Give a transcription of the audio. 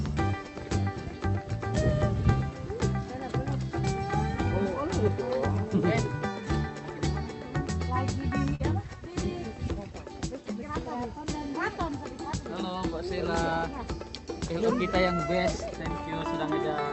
Ilmu kita yang best. Thank you sudah ngajak